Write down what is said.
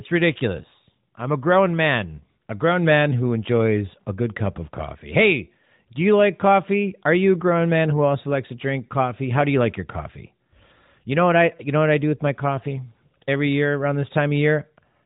It's ridiculous. I'm a grown man. A grown man who enjoys a good cup of coffee. Hey, do you like coffee? Are you a grown man who also likes to drink coffee? How do you like your coffee? You know what I you know what I do with my coffee every year around this time of year?